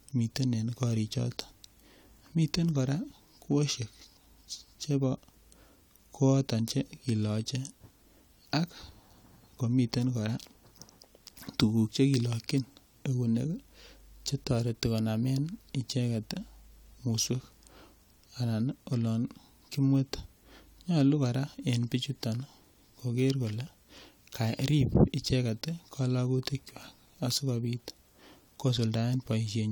nemiten en korik choton. Miten koraa kwoshek chebo kooton che kiloche ak miten koraa tuguk che kilokyin eunek che toreti konamen icheget musweek anan ii olon kimwete . Nyoluu koraa en bichuton Koger kolee korib ichek kolokutikwak asikopit kosuldaen boishenywan